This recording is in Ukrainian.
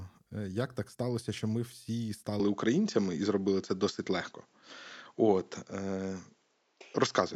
як так сталося, що ми всі стали українцями і зробили це досить легко. От Розказуй.